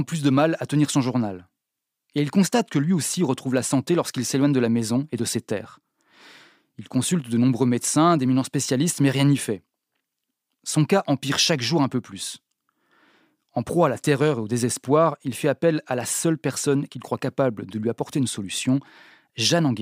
plus de mal à tenir son journal. Et il constate que lui aussi retrouve la santé lorsqu'il s'éloigne de la maison et de ses terres. Il consulte de nombreux médecins, d'éminents spécialistes, mais rien n'y fait. Son cas empire chaque jour un peu plus. En proie à la terreur et au désespoir, il fait appel à la seule personne qu'il croit capable de lui apporter une solution, Jeanne